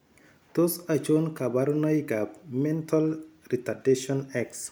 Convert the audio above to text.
Tos achon kabarunaik ab Mental retardation X?